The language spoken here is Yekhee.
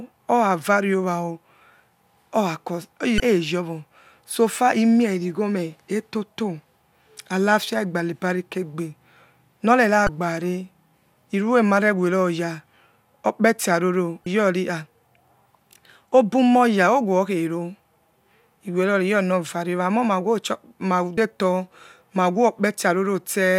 ovariowa e concern oravariada ora reen scoglireyoyo wo sofa, i mieirighome etoto, alafia agbe alubarika egbe norera sbare truemaremeroya okpeti aroro iyori ha ebimoys owokhero iwerori iyonou are ows madetor mawokpeti avons ste